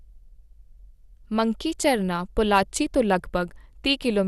monkey ਝਰਨਾ ਪੋਲਾਚੀ ਤੋਂ ਲਗਭਗ ਤੀਹ ਕਿਲੋਮੀਟਰ